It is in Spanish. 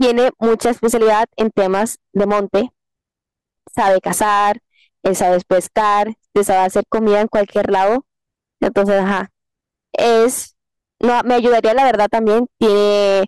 tiene mucha especialidad en temas de monte. Sabe cazar, él sabe pescar, te sabe hacer comida en cualquier lado. Entonces, ajá. Es, no, me ayudaría la verdad también. Tiene